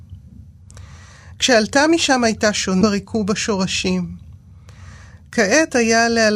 כשעלתה משם הייתה שונה, היכו בשורשים. כעת היה עליה